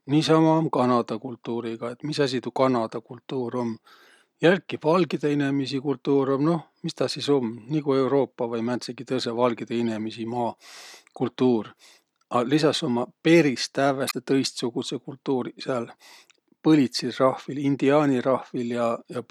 Niisama um Kanada kultuuriga, et misasi tuu Kanada kultuur um? Jälki, valgidõ inemiisi kultuur um, noh, mis tä sis um? Nigu Euruupa vai määntsegi tõisi valgidõ inemiisi maa kultuur. A lisas ummaq peris tävveste tõistsugudsõq kultuuriq sääl põlitsil rahvil, indiaani rahvil ja